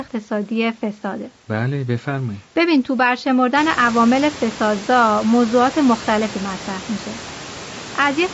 اقتصادی فساده بله بفرمایید ببین تو برشمردن عوامل فسادزا موضوعات مختلفی مطرح میشه از یه